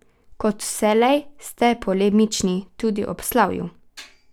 Kot vselej ste polemični tudi ob slavju.